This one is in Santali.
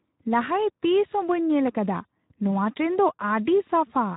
ᱞᱟᱦᱟᱨᱮ ᱛᱤᱥ ᱦᱚᱸ ᱵᱟᱹᱧ ᱧᱮᱞ ᱟᱠᱟᱫᱟ ! ᱱᱚᱣᱟ ᱴᱨᱮᱱ ᱫᱚ ᱟᱹᱰᱤ ᱥᱟᱯᱷᱟ !